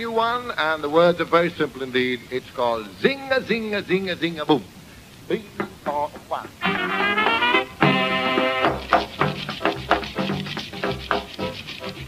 new one, and the words are very simple indeed. It's called Zinga, Zinga, Zinga, Zinga, Boom. Three, four, one.